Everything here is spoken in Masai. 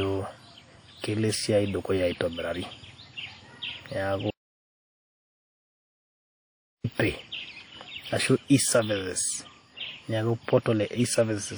kelo esiai dukuya aitobirari. Neeku e-pay ashu e sevices . Neeku portal e e services